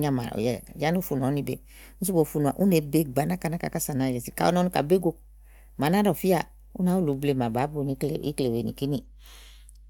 nyàmà, onófunùò únibe, sú bòo funùà ú ne be gbàa nákanáka, kása à nà yili si kà nɔ ni kà be go. Màa a ná ɖɔ fia únàá wùlì uble màa bàa bùni ikle nìà,